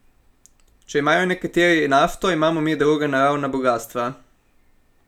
Če imajo nekateri nafto, imamo mi druga naravna bogastva.